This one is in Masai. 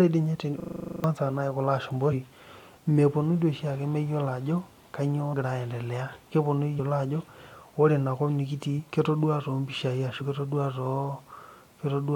oree dii ninye kwanza kuloo ashumpa tooshi meeponu dii oshi meyeolo ajo kanyioo nagira aendelea , keponuu eyelo ajo oree inkop nikitii ketodua too mpishai arashu ketodua